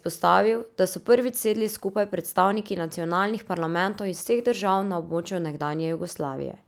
izpostavil, da so prvič sedli skupaj predstavniki nacionalnih parlamentov iz vseh držav na območju nekdanje Jugoslavije.